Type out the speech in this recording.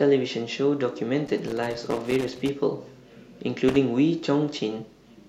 television Show documented The Lives of various People including Wee Chong Jin